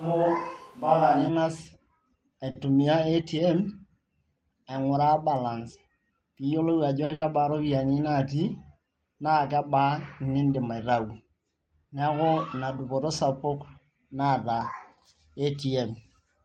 mpaka ning`as aitumia ATM aing`uraa balance. Pee iyiolou ajo kebaa irropiyiani natiinaa kebaa inidim aitayu niaku ina dupoto sapuk naata ATM.